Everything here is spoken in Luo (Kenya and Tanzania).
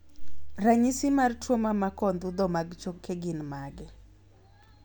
ranyisi mar tuo mamako ondhudho mag choke gin mage